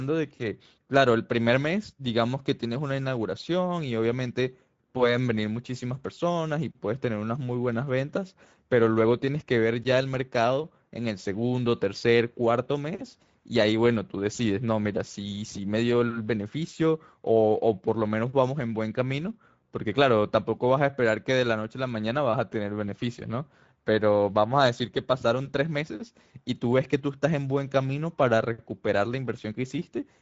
de que, claro, el primer mes, digamos que tienes una inauguración y obviamente pueden venir muchísimas personas y puedes tener unas muy buenas ventas, pero luego tienes que ver ya el mercado en el segundo, tercer, cuarto mes y ahí, bueno, tú decides, no, mira, si, si me dio el beneficio o, o por lo menos vamos en buen camino, porque claro, tampoco vas a esperar que de la noche a la mañana vas a tener beneficios, ¿no? Pero vamos a decir que pasaron tres meses y tú ves que tú estás en buen camino para recuperar la inversión que hiciste,